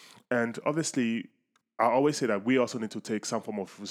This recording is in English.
And obviously, I always say that we also need to take some form of